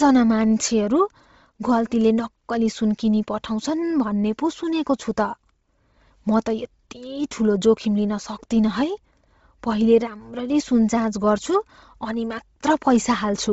मान्छेहरू गल्तीले नक्कली सुन किनिपठाउँछन् भन्ने पो सुनेको छु त। म त यति ठुलो जोखिम लिन सक्तिनँ है। पहिले राम्ररी सुन जाँच गर्छु, अनि मात्र पैसा हाल्छु।